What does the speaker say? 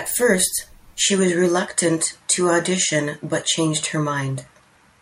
first, she was reluctant to audition but changed her mind.